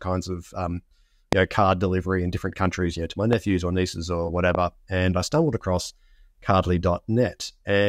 kinds of um, you know card delivery in different countries, you know, to my nephews or nieces or whatever. And I stumbled across Cardly.net,